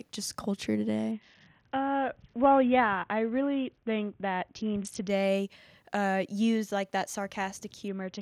just culture today? Uh, well, yeah, I really think that teens today uh, use like that sarcastic humor to